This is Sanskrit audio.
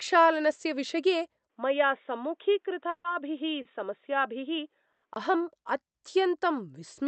प्रक्षालनस्य विषये मया सम्मुखीकृताभिः समस्याभिः अहं अत्यन्तं विस्मितः